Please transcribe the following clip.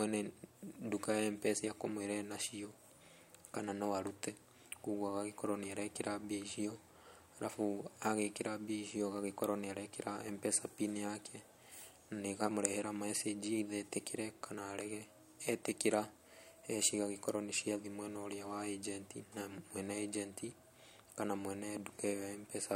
mwene nduka ya Mpesa akũmwĩra enacio kana no arute, koguo agagĩkorwo nĩ arekĩra mbia icio, arabu agĩkĩra mbia icio agagĩkorwo nĩ arekĩra Mpesa pin yake, na ĩkamũrehera message either etĩkĩre kana arege, etĩkĩra mbeca cigagĩkorwo nĩ ciathiĩ mwena ũrĩa wa ĩnjenti, na mwene ĩnjenti kana mwene nduka ĩyo ya mpesa